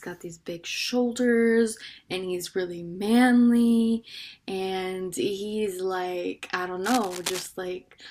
got these big shoulders and he's really manly and he's like i don't know just like